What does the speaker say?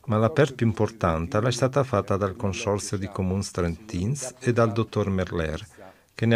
Ma la per più importante l'è stata fatta dal Consorzio di Comuns Trentins e dal dottor Merler, che ne